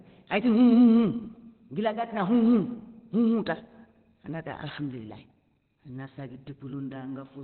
aytini hunn hunnn hunn, guila ga tina hun hun, hunhun ta, anati alkhamdoulilay. Ana sagué topou londa guila anga fofossou